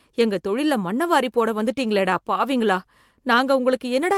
எங்க தொழில்ல மண்ணவாரிப் போட வந்துட்டீங்களேடா ,பாவிங்களா. நாங்க உங்களுக்கு என்னடா